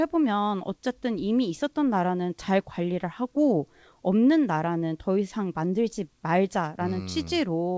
해보면 어쨌든 이미 있었던 나라는 잘 관리를 하고 없는 나라는 더 이상 만들지 말자라는 음. 취지로